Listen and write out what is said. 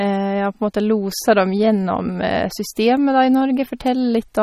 Jeg på en måte loser dem gjennom systemet, da, i Norge, forteller litt